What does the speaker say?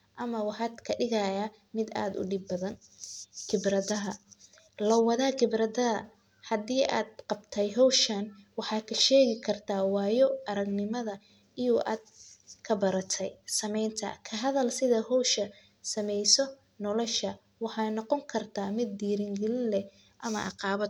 amaba adhigo kadigaaya mid aad udib badan, lawadaag qibrada hadii aad qabate howshan waxaa kasheegi kartaa waayo aragnimada iyo aad kabarate sameenta, kahadal sida howsha sameeyso nolosha waxaay noqon kartaa mid diiri galin leh ama caqabad